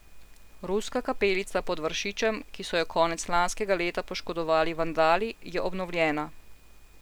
Ruska kapelica pod Vršičem, ki so jo konec lanskega leta poškodovali vandali, je obnovljena.